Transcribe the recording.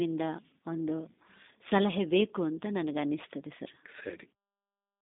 ನಿಮ್ಮಿಂದ ಒಂದು ಸಲಹೆ ಬೇಕು ಅಂತ ನನಗನ್ನಿಸ್ತದೆ ಸರ್ ಸರಿ